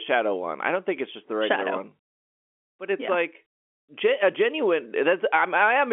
shadow one. I don't think it's just the regular shadow. one. But it's yeah. like ge- a genuine. That's I'm I am